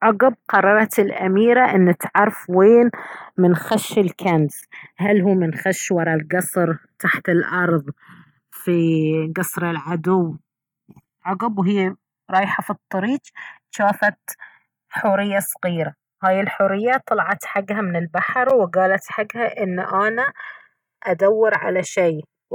عقب قررت الاميرة ان تعرف وين من خش الكنز هل هو منخش وراء القصر تحت الارض في قصر العدو عقب وهي رايحة في الطريج شافت حورية صغيرة هاي الحورية طلعت حقها من البحر وقالت حقها ان انا ادور على شي